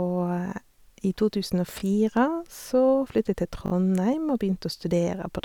i to tusen og fire så flytta jeg til Trondheim og begynte å studere på